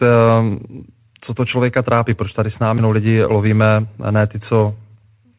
co to člověka trápí, proč tady s námi většinou lidi lovíme ne ty, co